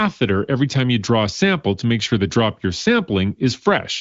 catheter every time you draw a sample to make sure the drop you're sampling is fresh.